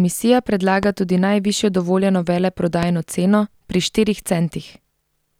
Komisija predlaga tudi najvišjo dovoljeno veleprodajno ceno pri štirih centih.